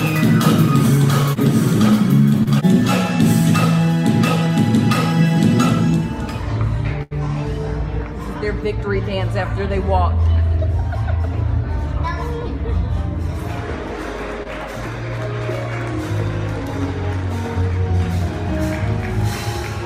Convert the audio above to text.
their victory dance after they walk.